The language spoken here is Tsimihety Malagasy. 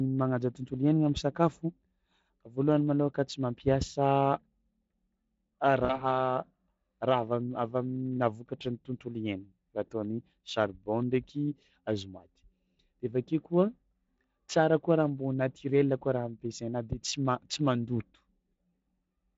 magnaja tontolo iaignana sakafo, voalohany malôha tsy mapiasa raha ava ava amina vokatran'ny tontolo iainana, vao atao ny charbon ndraiky hazo moaty aveke koa tsara koa raha mbô naturela koa raha ampiasaina de tsy ma- tsy mandoto.